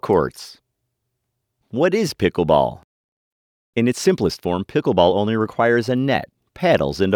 courts. What is pickleball? In its simplest form, pickleball only requires a net, paddles, and